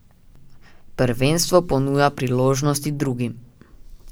Prvenstvo ponuja priložnosti drugim.